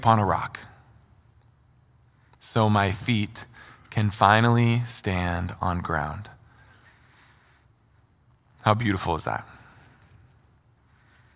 upon a rock so my feet can finally stand on ground. How beautiful is that?